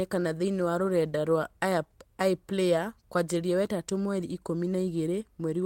thĩinĩ wa rũrenda rwa iPlayer kwanjĩrĩria wetatũ mweri ikũmi na igĩrĩ mweri